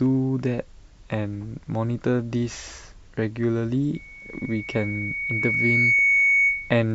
do that and monitor this regularly we can intervene and